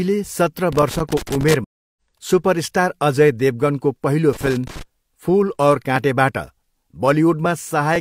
सत्र वर्षको उमेरमा सुपरस्टार अजय देवगनको पहिलो फिल्म फुल और काँटेबाट बलिउडमा सहायक